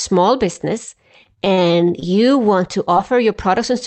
small business and you want to offer your products and